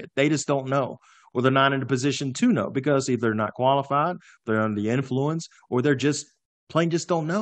They just don't know or they're not in a position to know because either they're not qualified, they're under the influence, or they're just plain just don't know,